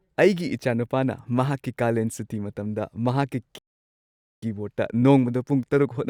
ꯑꯩꯒꯤ ꯏꯆꯥꯅꯨꯄꯥꯅ ꯃꯍꯥꯛꯀꯤ ꯀꯥꯂꯦꯟ-ꯁꯨꯇꯤ ꯃꯇꯝꯗ ꯃꯍꯥꯛꯀꯤ ꯀꯤꯕꯣꯔꯗꯇ ꯅꯣꯡꯃꯗ ꯄꯨꯡ ꯶